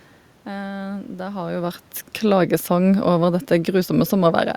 Det har jo vært klagesang over dette grusomme sommerværet.